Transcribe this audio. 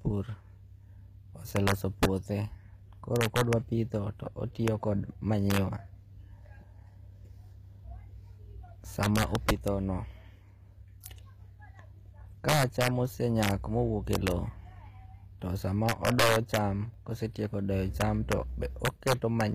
japur oseloso puothe koro kodwa pitho to otiyo kod manyiwa sama opitho no. Ka cham osenyak mowuok e low to sama odoyo cham kosetieko doyo cham to oketo